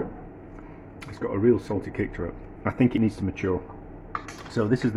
it. It's got a real salty kick to it. I think it needs to mature. So this is the